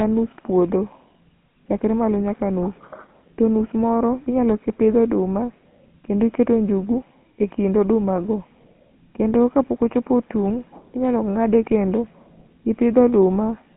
nus puodho, chakre malo nyaka nus, to nus moro inyalo pidh oduma ,kendo keto njugu e kind oduma go. Kendo kapok ochopo tung',inyalo ng'ade kendo ipidho oduma